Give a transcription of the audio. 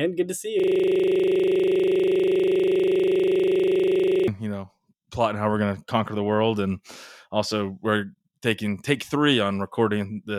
man? Good to see you you know, plotting how we're going to conquer the world. And also, we're taking take three on recording